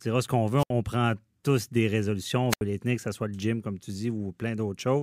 dira ce qu'on veut, on prend tous des résolutions, on les tenir, que ce soit le gym, comme tu dis, ou plein d'autres choses.